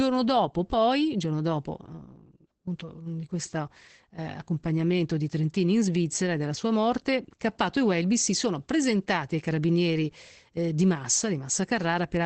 giorno dopo, poi, il giorno dopo eh, appunto di questo eh, accompagnamento di Trentini in Svizzera e della sua morte, Cappato e Welby si sono presentati ai carabinieri eh, di Massa, di Massa Carrara, per